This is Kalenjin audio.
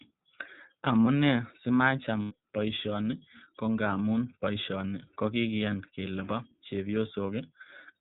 Amune simacham boishoni ko ngamun boishoni kokiyan kele bo chepyosok kii